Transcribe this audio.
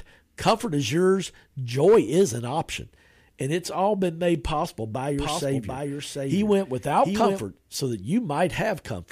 Comfort is yours. Joy is an option. And it's all been made possible by your Savior. He went without comfort so that you might have comfort.